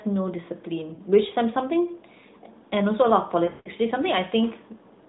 no discipline which some~ something and also a lot of politics which is something I think